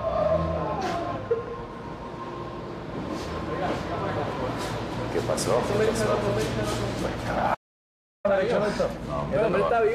pasó? Pues claro, no esto? el hombre está vivo,